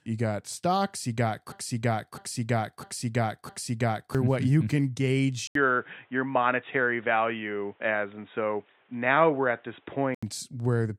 you got stocks, you got are what you can gauge your your monetary value as." And so now we're at this point where the